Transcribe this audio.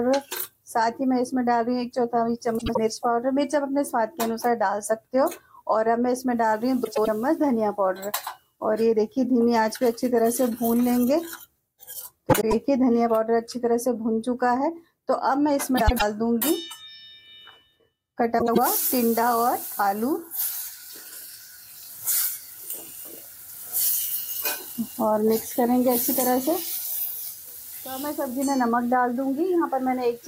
powder साथ ही मैं इसमें डाल रही हूँ एक चौथाई चम्मच मिर्च पाउडर मिर्च आप अपने स्वाद के अनुसार डाल सकते हो और अब मैं इसमें डाल रही हूँ दो चम्मच धनिया पाउडर और ये देखिए धीमी आंच पे अच्छी तरह से भून लेंगे तो ये देखिए धनिया पाउडर अच्छी तरह से भून चुका है तो अब मैं इसमें डाल दूंगी कटा हुआ टिंडा और आलू और मिक्स करेंगे अच्छी तरह से तो मैं सब्जी में नमक डाल दूंगी यहाँ पर मैंने एक